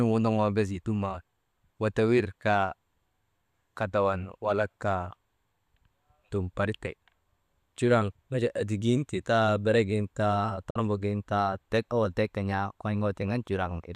wondoŋoo bes wi, duman wadawir kaa, kadawan walak kaa dum, barik tek juraŋ nu jaa edigin ti taa beregin ti taa, tormbogin taa tek owol, tek gin̰aa kon̰ŋoo tiŋ an juraŋ nu